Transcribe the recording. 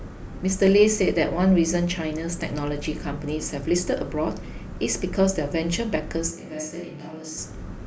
Mister Lei said that one reason China's technology companies have listed abroad is because their venture backers invested in dollars